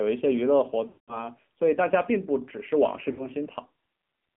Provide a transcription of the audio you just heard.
有一些娱乐活啊，所以大家并不只是往市心跑。